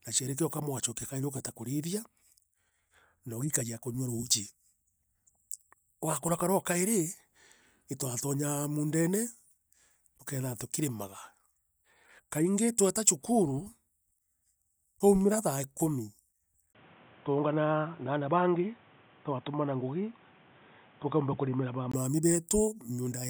na ciariikia ukamwa ugachokia kairi uketa kurithia, na ugiikagia kunywa ruuji. Wakurakura o kairi, itwatonyaa muundene, tukethira tukirimaga. Kaingi tweeta cukuru, twaumira thaa kumi, twaunganaa na aana baangi, twatumana ngugi, tukumba kurimira bamaami beetu, miunda